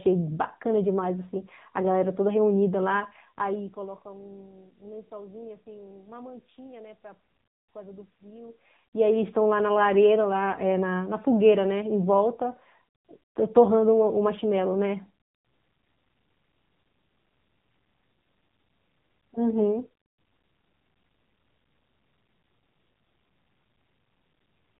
achei bacana demais assim, a galera toda reunida lá, aí coloca um, um lençolzinho assim, uma mantinha, né, para por causa do frio, e aí eles estão lá na lareira, lá é, na, na fogueira, né, em volta, to- torrando o, o marshmallow, né? Uhum.